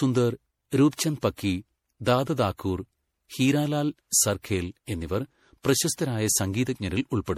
രൂപ്ചന്ദ് പക്കി, ദാദതാക്കൂർ, ഹീരാലാൽ സർഖേൽ എന്നിവർ പ്രശസ്തരായ സംഗീതജ്ഞരിൽ ഉൾപ്പെടുന്നു.